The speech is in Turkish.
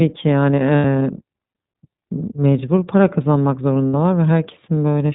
ki yani eee, mecbur para kazanmak zorundalar ve herkesin böyle